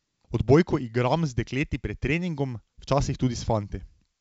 Odbojko igram z dekleti pred treningom, včasih tudi s fanti.